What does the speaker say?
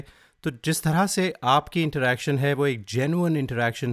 तो जिस तरह से आपकी इंटरेक्शन है वो एक जेनुअन इंटरेक्शन है